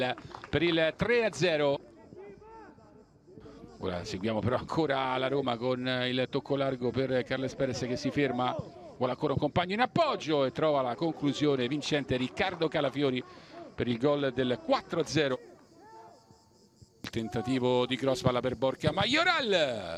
per il 3 0 ora seguiamo però ancora la Roma con il tocco largo per Carles Perez che si ferma vuole ancora un compagno in appoggio e trova la conclusione vincente Riccardo Calafiori per il gol del 4 0 il tentativo di cross palla per Borca Majoral